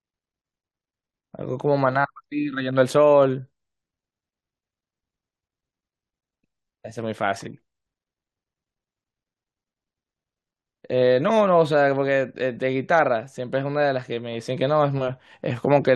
Algo como Maná, así, Rayando el Sol. Ese es muy fácil. Eh, no, no, o sea, porque eh, de, guitarra siempre es una de las que me dicen que no, es, más- es como que